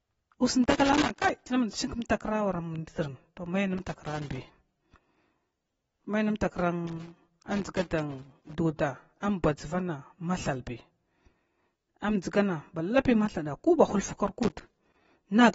usn dagalana chinamduchng ktakran ammd to me nntakranbi, mai nm takran dʒgan dn duda mabadʒa vana mathalbi amdʒgana balapi mathala koba hulfa kuar kud nagan